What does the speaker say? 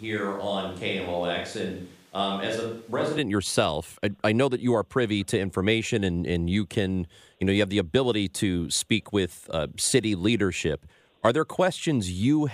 here on KMOX. And um, as a resident yourself, I, I, know that you are privy to information and, and you can, you know, you have the ability to speak with uh, city leadership. Are there questions you